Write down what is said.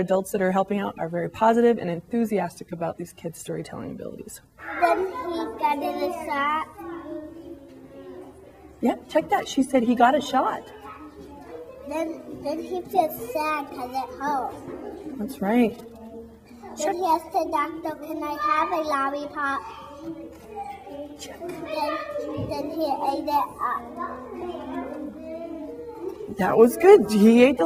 adults that are helping out are very positive and enthusiastic about these kids' storytelling abilities. Then he got in the shot. Yeah, check that. She said he got a shot. Then, then he feels sad because it hurts. That's right. Then he asked the doctor, can I have a lollipop? Then, then he ate it up. That was good. He ate the